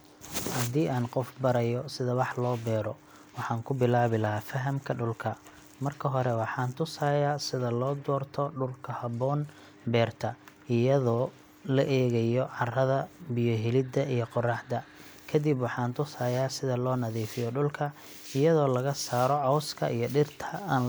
Haddii aan qof barayo sida wax loo beero, waxaan ku bilaabi lahaa fahamka dhulka. Marka hore, waxaan tusayaa sida loo doorto dhul ku habboon beerta, iyadoo la eegayo carrada, biyo-helidda, iyo qoraxda. Ka dib waxaan tusayaa sida loo nadiifiyo dhulka, iyadoo laga saaro cawska iyo dhirta aan